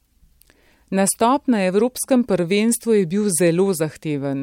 Nastop na evropskem prvenstvu je bil zelo zahteven.